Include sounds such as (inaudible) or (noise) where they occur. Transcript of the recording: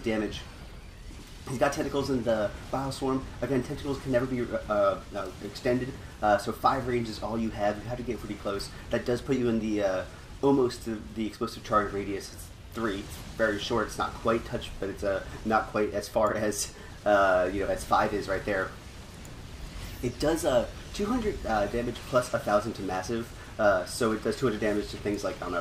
of damage. He's got tentacles in the bioswarm. Again, tentacles can never be uh, uh extended, uh, so five range is all you have. You have to get pretty close. That does put you in the uh, almost the, the explosive charge radius. is three. It's very short. It's not quite touch, but it's uh, not quite as far (laughs) as uh, you know as five is right there. It does uh, 200 uh, damage plus a thousand to massive. Uh, so it does 200 damage to things like on a